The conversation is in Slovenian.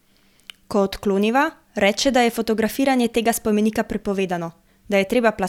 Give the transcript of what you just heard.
Ko odkloniva, reče, da je fotografiranje tega spomenika prepovedano, da je treba